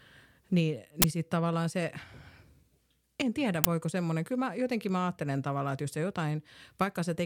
niin, niin sitten tavallaan se, en tiedä voiko semmoinen, kyllä mä jotenkin mä ajattelen tavallaan, että jos se jotain, vaikka sä